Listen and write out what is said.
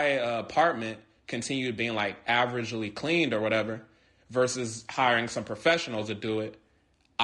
uh, apartment continued being like averagely cleaned or whatever, versus hiring some professionals to do it,